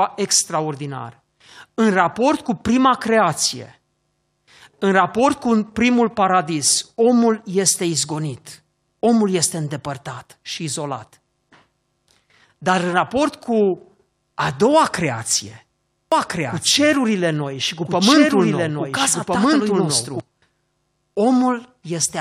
extraordinar. În raport cu prima creație, în raport cu primul paradis, omul este izgonit, omul este îndepărtat și izolat. Dar în raport cu a doua creație, cu cerurile noi și cu pământul nou, cu casa Tatălui nostru, omul este